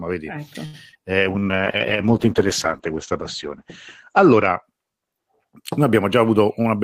vedi, ecco. è, un, è, è, molto interessante questa passione. Allora, noi abbiamo già avuto una